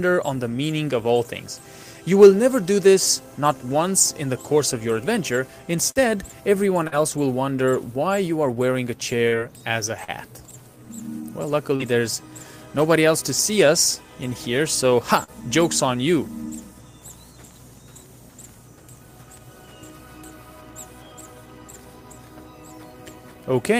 ponder on the meaning of all things. You will never do this, not once in the course of your adventure. Instead, everyone else will wonder why you are wearing a chair as a hat. Well, luckily, there's nobody else to see us in here, so ha, joke's on you. Okay,